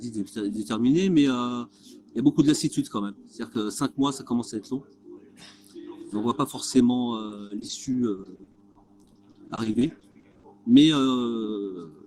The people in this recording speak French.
dit, déterminé, mais il y a beaucoup de lassitude quand même. C'est-à-dire que cinq mois, ça commence à être long. On ne voit pas forcément l'issue arriver. Mais euh,